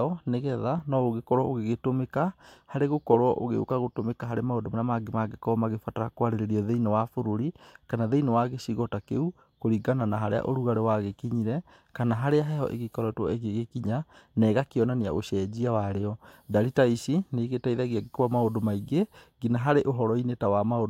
nĩgetha, no ugĩkorwo ũgĩtũmĩka harĩ gũkorwo ũgĩuka gũtũmĩka harĩ maũndu marĩa mangĩ mangĩgĩkorwo magĩbatara kwarĩrĩrio thĩinĩ wa bũrũri, kana thĩinĩ wa gĩcigo ta kĩu kũringana na harĩa ũrugarĩ wa gĩkinyire, kana harĩa heho ĩgĩkoretwo ĩgĩgĩkinya na ĩgakĩonania ucenjia wa rĩo, ndari ta ici nĩ igĩteithagia kwa maũndũ maingĩ, nginya hari ũhoro-inĩ ta wa maũndũ